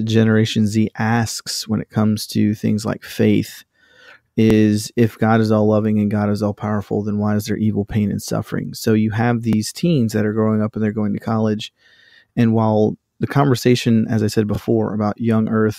Generation Z asks when it comes to things like faith is if God is all loving and God is all powerful, then why is there evil, pain, and suffering? So you have these teens that are growing up and they're going to college. And while the conversation, as I said before, about young Earth,